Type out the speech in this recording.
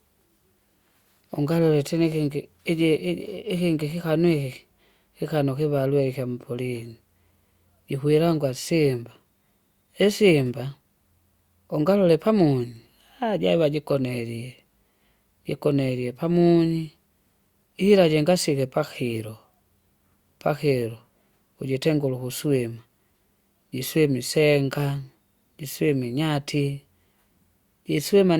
Ungalole tena ikingi iji- iji- ikingi kikanwike, kikanwa kivalwire ikyampuling'u, jikwilangwa simba, isimba, ungalole pamunyu haa! java jikonelile, jikonelile pamunyi, ila jingasike pahilo. Pahilo, ujitengule ukuswima; jiswime isenaga, jiswime inyati, jiswime